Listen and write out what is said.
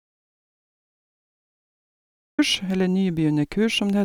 eller nybegynnerkurs som det